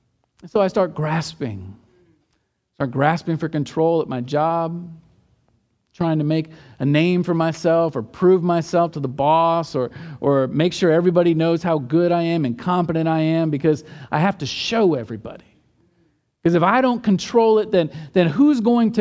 And so I start grasping. Start grasping for control at my job, trying to make a name for myself or prove myself to the boss or, or make sure everybody knows how good I am and competent I am because I have to show everybody. Because if I don't control it, then, then who's going to